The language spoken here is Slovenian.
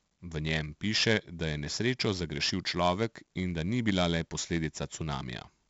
V njem piše, da je nesrečo zagrešil človek in da ni bila le posledica cunamija.